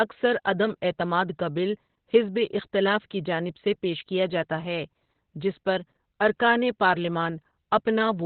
اکثر عدم اعتماد کا بل حزب اختلاف کے جانب سے پیش کیا جاتا ہے جس پر ارکانِ پارلیمان اپنا